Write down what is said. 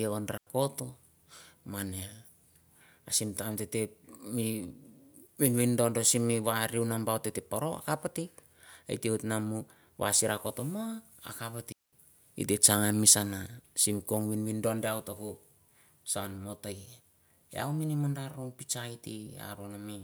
rakotoh, maneh. Simtime tehteh mi vinvindoh simi wariah nambaut hate poroh kapateh hitewot namuh waseh rakotomoh akaphateh. Hitah tsang han han missanah simcomvinvindoh hotoh woht sanmotayeh. Yau iminnmandarr roupitcarr teh haronnami